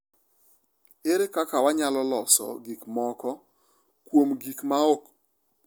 Ere kaka wanyalo loso gik moko kuom gik ma ok